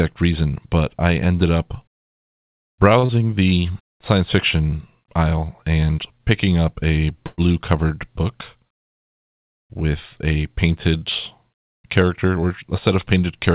exact reason, but I ended up browsing the science fiction aisle and picking up a blue covered book with a painted character or a set of painted